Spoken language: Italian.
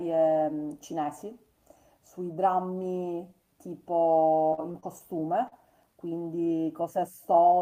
serie mm, cinesi, sui drammi tipo in costume, quindi cose